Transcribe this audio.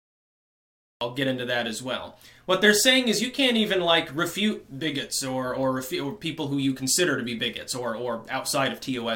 I'll get into that as well. What they're saying is you can't even like refute bigots or or refute or people who you consider to be bigots or or outside of TOS